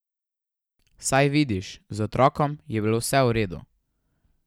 Saj vidiš, z otrokom je bilo vse v redu.